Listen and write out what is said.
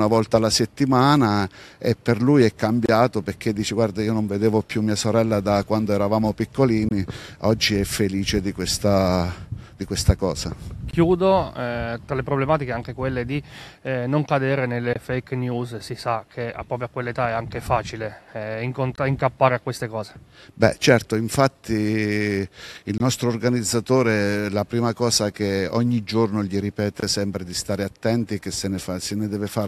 volta alla settimana e per lui è cambiato perché dice guarda io non vedevo più mia sorella da quando eravamo piccoli Salvini oggi è felice di questa, di questa cosa chiudo eh, tra le problematiche anche quelle di eh, non cadere nelle fake news si sa che a proprio a quell'età è anche facile eh, incont- incappare a queste cose beh certo infatti il nostro organizzatore la prima cosa che ogni giorno gli ripete sempre di stare attenti e che se ne, fa, se ne deve fare